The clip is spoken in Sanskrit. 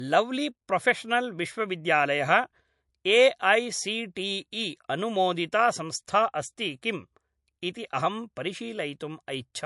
लव्ली प्रोफ़ेश्नल् विश्वविद्यालयः ए.ऐ.सी.टी.ई. अनुमोदिता संस्था अस्ति किम् इति अहं परिशीलयितुम् ऐच्छम्।